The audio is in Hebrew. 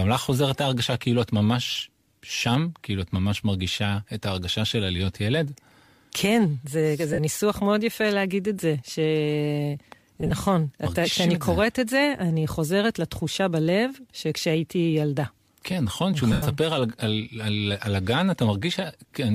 גם לך חוזרת ההרגשה כאילו את ממש שם, כאילו את ממש מרגישה את ההרגשה של להיות ילד. כן, זה, זה ניסוח מאוד יפה להגיד את זה, ש... נכון, כשאני קוראת את זה, אני חוזרת לתחושה בלב שכשהייתי ילדה. כן, נכון, שהוא מספר על, על, על, על הגן, אתה מרגיש, כן, אני